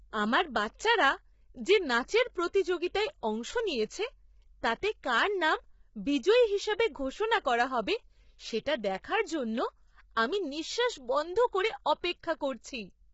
আমার বাচ্চারা যে নাচের প্রতিযোগিতায় অংশ নিয়েছে তাতে কার নাম বিজয়ী হিসাবে ঘোষণা করা হবে সেটা দেখার জন্য আমি নিঃশ্বাস বন্ধ করে অপেক্ষা করছি!